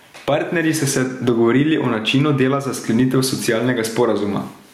Partnerji so se dogovorili o načinu dela za sklenitev socialnega sporazuma.